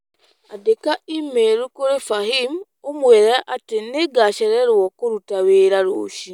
Andĩka i-mīrū kũrĩ Fahim ũmwĩre atĩ nĩngachererũo kũrũta wĩra rũciũ